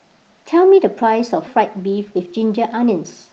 tell me the price of Fried Beef with Ginger Onions